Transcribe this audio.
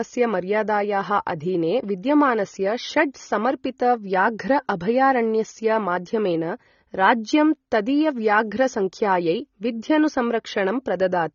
मर्यादायाः अधीने विद्यमानस्य षड् समर्पितव्याघ्र अभयारण्यस्य माध्यमेन राज्यं तदीयव्याघ्रसङ्ख्यायै विध्यनुसंरक्षणं प्रददाति।